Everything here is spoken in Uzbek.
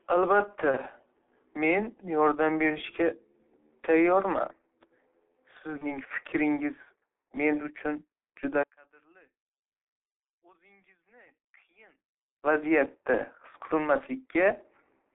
Albatta, men yordam berishga tayyorman. Sizning fikrlaringiz men uchun juda qadrli. O'zingizni qiyin vaziyatda his qilmaslikka